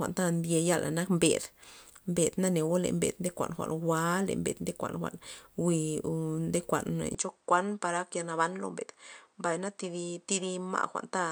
jwa'nta ta ndye yala lak mbed neo na mbed nde kuan jwa'n jwa' le mbed nde kuan jwe'-jwe' chokuan par ak yal naban lo mbed mbay na thi- thi dib ma' jwa'nta